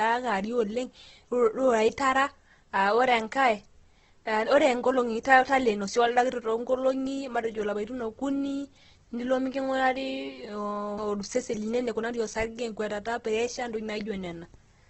kewarie oleng. irurayu tara, aa ore enkae ,talleno sii ldakitari too nkolong'i.